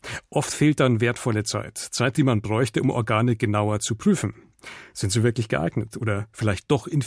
Oft fehlt dann wertvolle Zeit, Zeit, die man bräuchte, um Organe genauer zu prüfen. Sind sie wirklich geeignet oder vielleicht doch